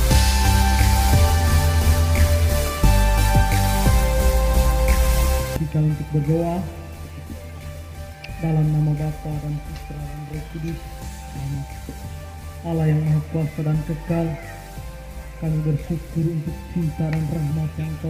dan Putra yang Roh Kudus. Amin. Allah yang Maha Kuasa dan Kekal, kami bersyukur untuk cinta dan rahmat yang Kau